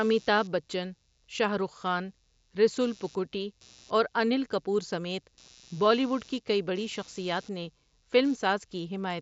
امیتابھ بچن، شاہ رخ خان، ریسول پوکوٹی اور انیل کپور سمیت Bollywood کی کئی بڑی شخصیات نے فلم ساز کی حمایت